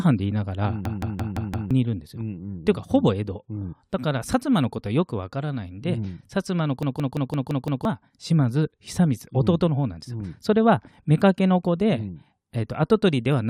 藩でいながら、にいるんですよ。っていうかほぼ江戸、だから薩摩のことはよくわからないんで、薩摩のこは島津久光弟の方なんですよ。それは妾の子で、えーと、跡取りでは